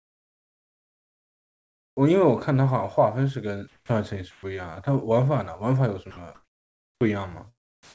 我因为我看它好像划分是跟双人成影是不一样啊，它玩法呢？玩法有什么不一样吗？